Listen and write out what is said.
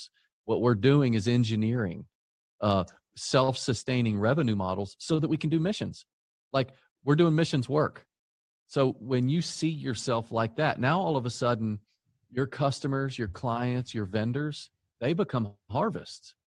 What we're doing is engineering uh, self sustaining revenue models so that we can do missions. Like we're doing missions work. So when you see yourself like that, now all of a sudden, your customers, your clients, your vendors, they become harvests,